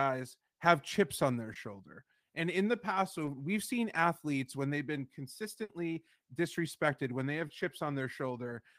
guys have chips on their shoulder. And in the past, so we've seen athletes when they've been consistently disrespected, when they have chips on their shoulder.